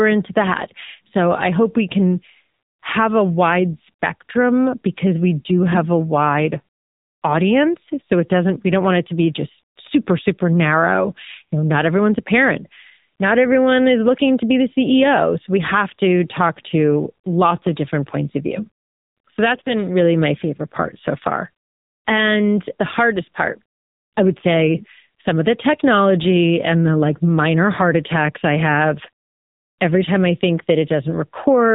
into that. So I hope we can have a wide spectrum because we do have a wide audience. So it doesn't, we don't want it to be just super, super narrow. You know, not everyone's a parent. Not everyone is looking to be the CEO. So we have to talk to lots of different points of view. So that's been really my favorite part so far. And the hardest part, I would say some of the technology and the like minor heart attacks I have every time I think that it doesn't record